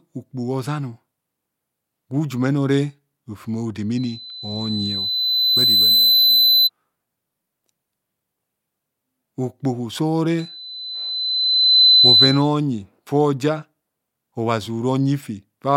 okpo ozan gwa ujumene oreb rofem a'odemene onyi bharebhan a'so okpoho so reb bhoven onyi foja obhazi ora onyife